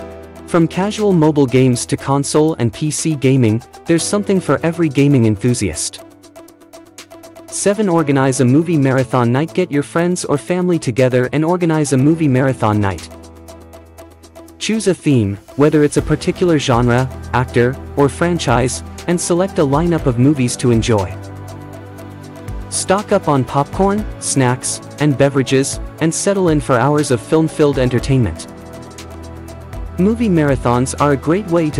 From casual mobile games to console and PC gaming, there's something for every gaming enthusiast. 7. Organize a movie marathon night. Get your friends or family together and organize a movie marathon night. Choose a theme, whether it's a particular genre, actor, or franchise, and select a lineup of movies to enjoy. Stock up on popcorn, snacks, and beverages, and settle in for hours of film-filled entertainment. Movie marathons are a great way to